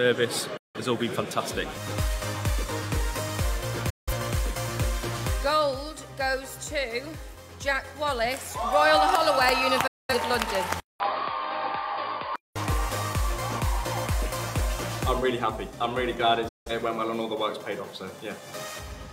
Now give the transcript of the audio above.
service has all been fantastic. Gold goes to Jack Wallace, Royal Holloway, University of London. I'm really happy. I'm really glad it yeah, went well and all the work's paid off, so yeah.